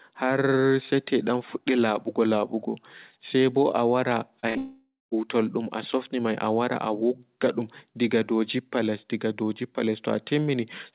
harrrr seto fuddi laɓugo laɓugo seɓo aheɓa ɓutol dum afuddi sofnugo